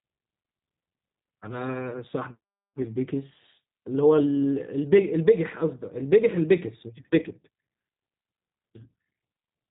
انا صاحب البيكس اللي هو ال- البي... البجح قصدي البجح البيكس مش البيكت